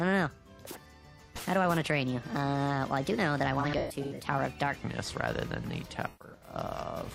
don't know. How do I want to train you? Uh, well, I do know that I want to go to the Tower of Darkness rather than the Tower of